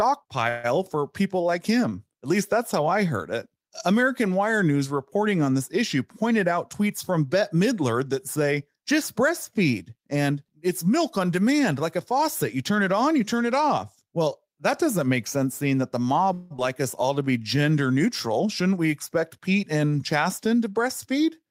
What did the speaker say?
stockpile for people like him. At least that's how I heard it. American Wire News reporting on this issue pointed out tweets from Bette Midler that say, just breastfeed and it's milk on demand, like a faucet. You turn it on, you turn it off. Well, that doesn't make sense, seeing that the mob like us all to be gender neutral. Shouldn't we expect Pete and Chasten to breastfeed?